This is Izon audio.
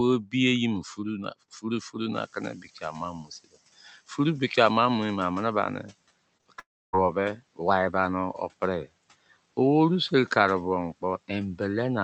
ebi eyi mo furu, furu na ki na bike-ama mu sin do. Furu bike-ama mu yi mi, amini banikari-buo be, wai bani wo pri yi. Wo oru-seri kari-buo mo kpo, embele ni